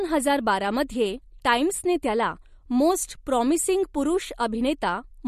हजार बारा मध्ये टाइम्सने त्याला मोस्ट प्रॉमिसिंग पुरुष अभिनेता